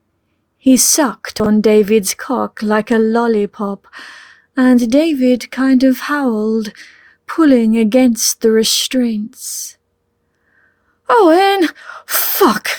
He sucked on David's cock like a lollipop, and David kind of howled, pulling against the restraints. Owen! Oh, fuck!